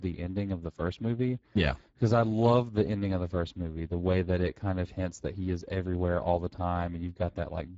the ending of the first movie. Yeah. Because I love the ending of the first movie, the way that it kind of hints that he is everywhere all the time, and you've got that like